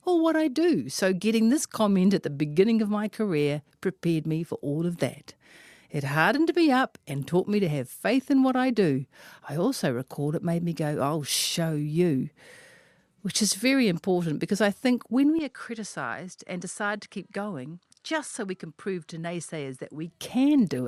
or what I do. So getting this comment at the beginning of my career prepared me for all of that. It hardened me up and taught me to have faith in what I do. I also recall it made me go, I'll show you which is very important because I think when we are criticised and decide to keep going, just so we can prove to naysayers that we can do